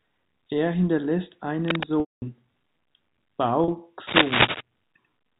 Er hinterlässt einen Sohn: Bao Xun.